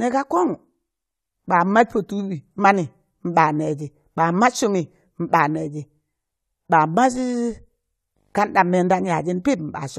nẹ gaa kọn, ɓa mas pọ tụụb manị n ɓaa nẹẹzị ɓaa mas sụmị n ɓaa nẹẹzị ɓaa massụmị nbaa nẹẹzị ɓa mas kandam mẹnan yaazịn pịp nɓa